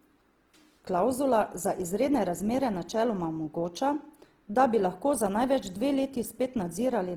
Klavzula za izredne razmere načeloma omogoča, da bi lahko za največ dve leti spet nadzirali